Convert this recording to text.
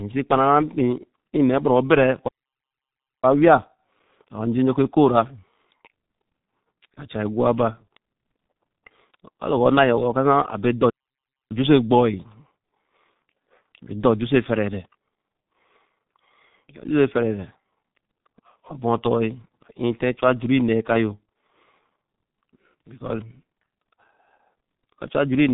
msi kpārara mpii nnɛ bara ɔbɛrɛ oku awia or njenje oku ekoo ra mgacha iguaba ɔka kɔ ɔka nayɔ wɛɛ abere do ju ose gbɔi, bere dɔjú ose fɛrɛrɛ mbɔ̃ tɔe, mjj ntitɛ ehu ajurii nɛɛ ja yo. ɔkachu ajurii